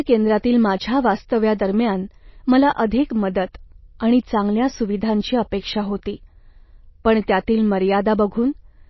केंद्रातील माझ्या वास्तव्यादरम्यान मला अधिक मदत आणि चांगल्या सुविधांची अपेक्षा होती पण त्यातील मर्यादा बघून